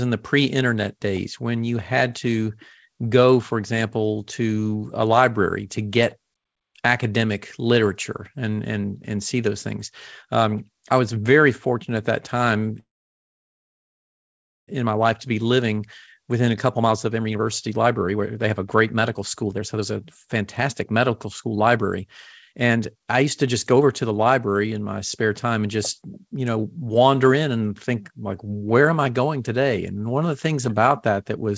in the pre-internet days when you had to go, for example, to a library to get academic literature and and and see those things. Um, I was very fortunate at that time in my life to be living within a couple miles of Emory University Library, where they have a great medical school there. So there was a fantastic medical school library, and I used to just go over to the library in my spare time and just, you know, wander in and think like, where am I going today? And one of the things mm. about that that was